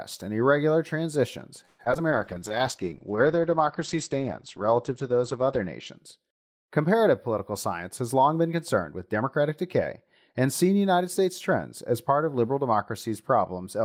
and irregular transitions has Americans asking where their democracy stands relative to those of other nations. Comparative political science has long been concerned with democratic decay and seen United States trends as part of liberal democracy's problems